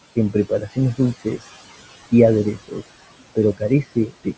en preparaciones dulces y aderezos, pero carece de